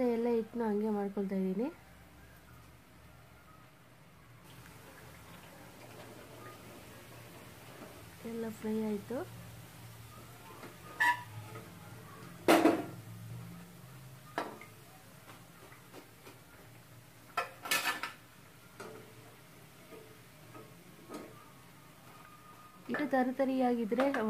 ಎಲ್ಲ ಹಿಟ್ಟನ್ನು ಹಂಗೆ ಮಾಡ್ಕೊಳ್ತಾ ಇದ್ದೀನಿ ಎಲ್ಲ ಫ್ರೈ ಆಯಿತು ಹಿಟ್ಟು ಆಗಿದ್ರೆ